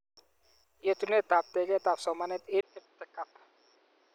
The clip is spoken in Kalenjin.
Yetunetab teketab somanet eng EdTech Hub